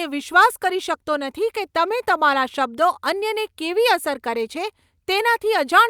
વિશ્વાસ કરી શકતો નથી કે તમે તમારા શબ્દો અન્યને કેવી અસર કરે છે, તેનાથી અજાણ